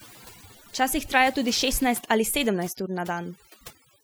Včasih traja tudi šestnajst ali sedemnajst ur na dan.